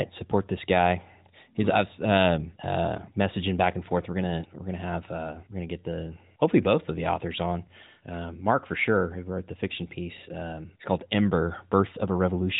it, support this guy. He's uh, um, uh, messaging back and forth. We're gonna we're gonna have uh, we're gonna get the hopefully both of the authors on. Um, Mark for sure, who wrote the fiction piece. Um, it's called Ember: Birth of a Revolution